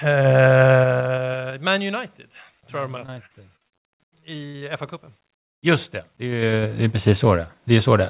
Uh, Man United tror jag de möter. I FA-cupen. Just det, det är, ju, det är precis så det det är. Så det.